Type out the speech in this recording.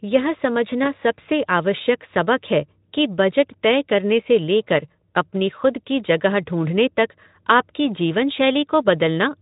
यह समझना सबसे आवश्यक सबक है कि बजट तय करने से लेकर अपनी खुद की जगह ढूँढने तक आपकी जीवनशैली को बदलना